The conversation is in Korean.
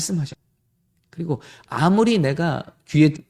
말씀하셨어요. 그리고 아무리 내가 귀에